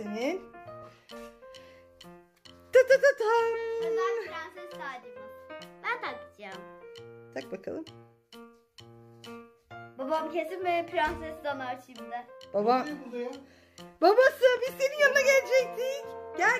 senin. Ta ta ta tam. Ben prenses tacımız. Ben takacağım. Tak bakalım. Babam kesin beni prenses sanar şimdi. Baba. Babası biz senin yanına gelecektik. Gel